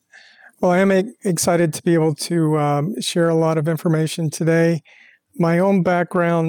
Well, I am excited to be able to um, share a lot of information today. My own background